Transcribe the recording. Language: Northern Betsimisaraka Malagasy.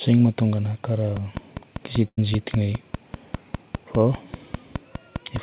Zay no mahatonga anahy karaha kizintinjitina io. Fa efa